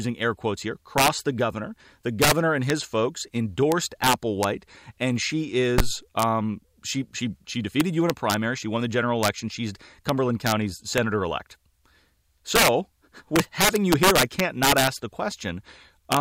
using air quotes here, crossed the governor. The governor and his folks endorsed Applewhite, and she is um, she she she defeated you in a primary. She won the general election. She's Cumberland County's senator elect. So, with having you here, I can't not ask the question: